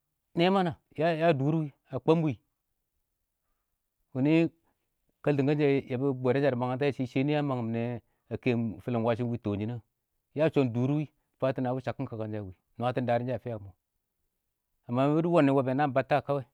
nɛ mana ya dʊʊr wɪ, ya kɔm wɪ, wɪ nɪ kaltɪngɛn shɛ yɛ bɪ Bwɛdan sha ɪng shɪ dɪ mang tɔ wɛ, shɪ shɛ nɪ a mangɪm nɛ, a kɛɛn wɪ fɪlɪn wash wɪ toon shɪn na?, ya shɔn dʊr wɪ, fatɪn a wɪ shakkɪn sha kaka wɪ wɪ, nwatɪn dadɪn shɛ, bɪ wɛnnɪ wɛbɛ naan battæ